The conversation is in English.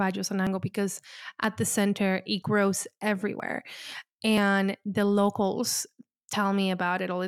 Sanango because at the center it grows everywhere. And the locals tell me about it all the